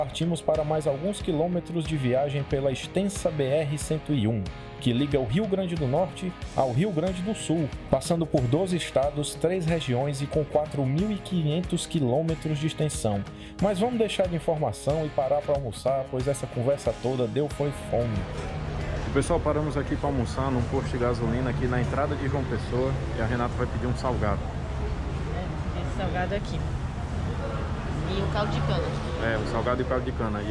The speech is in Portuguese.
partimos para mais alguns quilômetros de viagem pela extensa BR-101, que liga o Rio Grande do Norte ao Rio Grande do Sul, passando por 12 estados, 3 regiões e com 4.500 quilômetros de extensão. Mas vamos deixar de informação e parar para almoçar, pois essa conversa toda deu foi fome. Pessoal, paramos aqui para almoçar num posto de gasolina aqui na entrada de João Pessoa e a Renata vai pedir um salgado. É, esse salgado aqui. E um caldo de cana. É, um salgado e o caldo de cana. E